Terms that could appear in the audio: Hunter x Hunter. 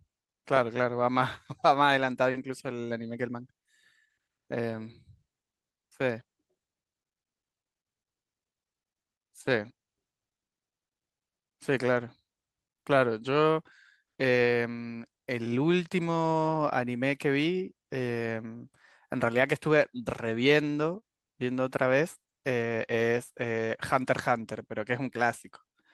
claro, claro, va más, va más adelantado incluso el anime que el manga. Em, sí, sí, sí, claro, claro. Yo, em, el último anime que vi, em, en realidad que estuve reviendo, viendo otra vez, eh, es eh, Hunter x Hunter, pero que es un clásico.